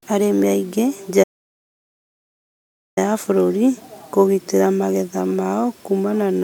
arĩmi aingĩ nja ya bũrũri kũgitĩra magetha mao kũmana